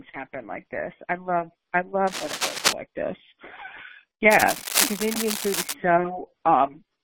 happen like this. I love I love when it works like this. Yes, because Indian food is so um